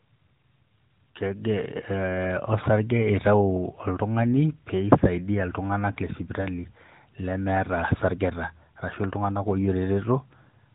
olsarge eitayu oltungani pee eisaidia iltunganak lesipitali lemeeta isargeta ashu iltunganak ooyieu eretoto